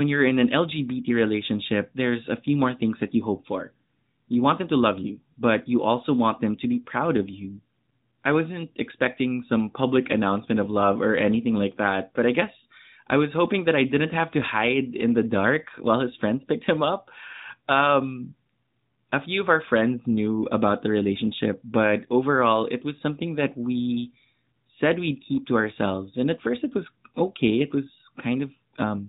when you're in an LGBT relationship, there's a few more things that you hope for. You want them to love you, but you also want them to be proud of you I wasn't expecting some public announcement of love or anything like that, but I guess I was hoping that I didn't have to hide in the dark while his friends picked him up. Um, a few of our friends knew about the relationship, but overall, it was something that we said we'd keep to ourselves. And at first, it was okay. It was kind of um,